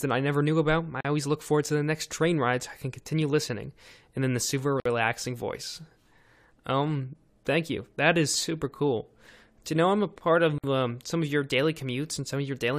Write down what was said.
that I never knew about. I always look forward to the next train ride so I can continue listening. And then the super relaxing voice. Um, thank you. That is super cool. To know I'm a part of um, some of your daily commutes and some of your daily